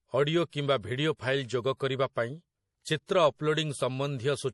audio କିମ୍ବା video file ଯୋଗ କରିବା ପାଇଁ, ଚିତ୍ର ଅପ୍ଲୋଡିଂ ସମ୍ବନ୍ଧୀୟ